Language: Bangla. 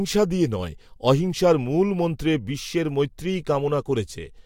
হিংসা দিয়ে নয় অহিংসার মূল মন্ত্রে বিশ্বের মৈত্রীই কামনা করেছে